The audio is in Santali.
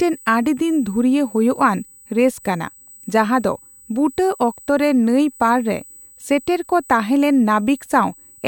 ᱢᱤᱫᱴᱟᱝ ᱟᱹᱰᱤ ᱫᱤᱱ ᱫᱷᱩᱨᱤᱭᱟᱹ ᱦᱳᱭᱳᱜ ᱟᱱ ᱨᱮᱹᱥ ᱠᱟᱱᱟ ᱡᱟᱦᱟᱸ ᱫᱚ ᱵᱩᱴᱟᱹ ᱚᱠᱛᱚ ᱨᱮ ᱱᱟᱹᱭ ᱯᱟᱲᱨᱮ ᱥᱮᱴᱮᱨ ᱠᱚ ᱛᱟᱦᱮᱸ ᱞᱮᱱ ᱱᱟᱵᱤᱠ ᱥᱟᱣ